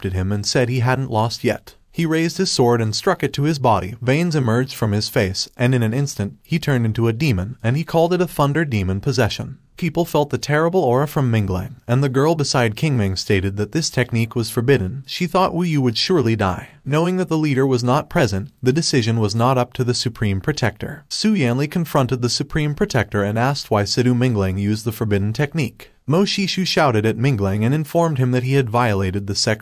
him and said he hadn't lost yet. He raised his sword and struck it to his body. Veins emerged from his face, and in an instant, he turned into a demon, and he called it a Thunder Demon Possession. People felt the terrible aura from Mingling, and the girl beside Kingming stated that this technique was forbidden. She thought Wu Yu would surely die. Knowing that the leader was not present, the decision was not up to the Supreme Protector. Su Yanli confronted the Supreme Protector and asked why Sidu Mingling used the forbidden technique. Mo Shishu shouted at Mingling and informed him that he had violated the sect